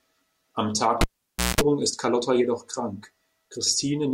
Am Tag Aufführung ist Carlotta jedoch krank; Christine